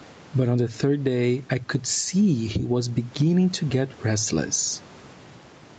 But on the third day I could see he was beginning to get restless.